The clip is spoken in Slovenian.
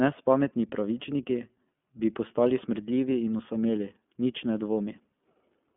nespametni pravičniki, bi postali smrdljivi in osameli, nič ne dvomi.